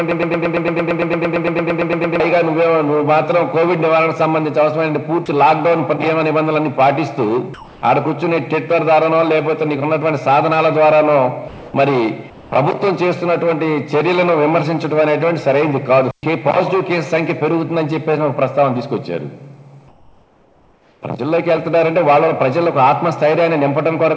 హాయిగా నువ్వే నువ్వు మాత్రం కోవిడ్ నివారణకు సంబంధించి అవసరమైన పూర్తి లాక్డౌన్ నియమ నిబంధనలన్నీ పాటిస్తూ ఆడ కూర్చుని ట్విట్టర్ ద్వారానో లేకపోతే నీకున్నటువంటి సాధనాల ద్వారానో మరి ప్రభుత్వం చేస్తున్నటువంటి చర్యలను విమర్శించడం అనేటువంటి సరైనది కాదు పాజిటివ్ కేసు సంఖ్య పెరుగుతుందని చెప్పేసి ఒక ప్రస్తావన తీసుకొచ్చారు ప్రజల్లోకి వెళ్తున్నారంటే వాళ్ళ ప్రజలకు ఆత్మస్థైర్యాన్ని నింపడం కొరకు